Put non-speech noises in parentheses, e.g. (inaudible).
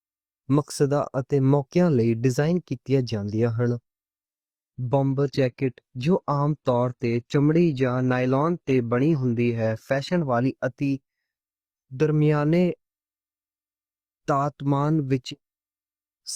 مقصداں اتے موقعاں لئی دتیاں جاندیاں ہن۔ بامبر جیکٹ جو عام طور تے چمڑا یا نائلان تے بنی ہوندی ہن۔ فیشن والی اتے درمیانے (hesitation) تپمان وچ